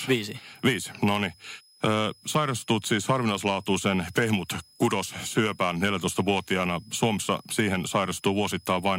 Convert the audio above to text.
Viisi. Viisi, no niin. Sairastut siis harvinaislaatuisen pehmut kudos syöpään 14-vuotiaana. Suomessa siihen sairastuu vuosittain vain